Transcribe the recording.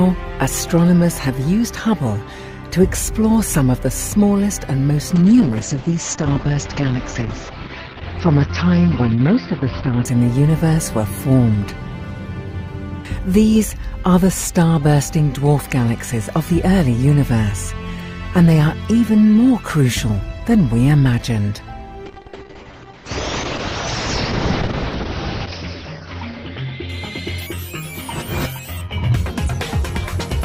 astronomers have used Hubble to explore some of the smallest and most numerous of these starburst galaxies, from a time when most of the stars in the universe were formed. These are the star-bursting dwarf galaxies of the early universe, and they are even more crucial than we imagined.